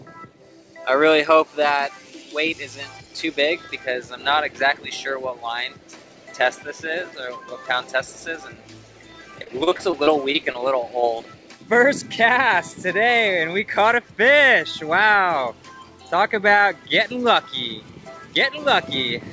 I really hope that weight isn't too big because I'm not exactly sure what line test this is or what pound test this is. And it looks a little weak and a little old. First cast today and we caught a fish. Wow. Talk about getting lucky. Getting lucky.